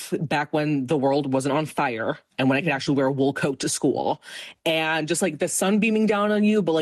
back when the world wasn't on fire and when I could actually wear a wool coat to school. And just like the sun beaming down on you, but like